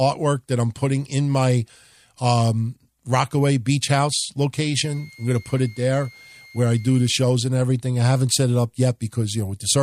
artwork that I'm putting in my um, Rockaway Beach House location. I'm going to put it there where I do the shows and everything. I haven't set it up yet because, you know, with the